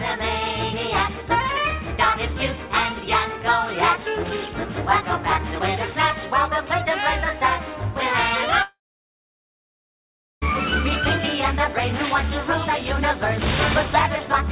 animaniacs. Dot is cute. i who wants to rule the universe. With feathers flock